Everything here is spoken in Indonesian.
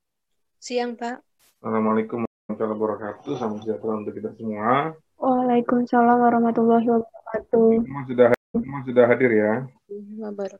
Siang, Pak. Assalamualaikum warahmatullahi wabarakatuh. Salam sejahtera untuk kita semua. Waalaikumsalam warahmatullahi wabarakatuh. Semua sudah hadir ya.